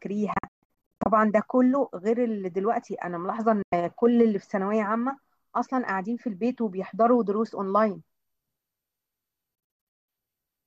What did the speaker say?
تذاكريها طبعا ده كله غير اللي دلوقتي انا ملاحظه ان كل اللي في ثانويه عامه اصلا قاعدين في البيت وبيحضروا دروس اونلاين